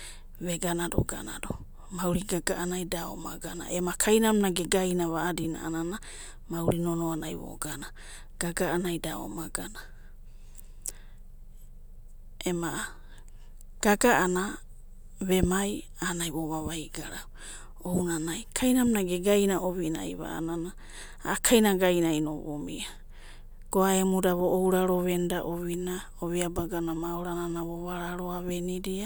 Ve ganado ganado, mauri gaga'anai da oma gana, ema gaga'ana, vemai ana vo vavai garau, ounanai kainamuna ge gaina ovinaiva a'anana, a'a kainagai nai no vo mia, goaemuda vo ounaro venida ovinai ovia bagana maoranana vo vararo venidia,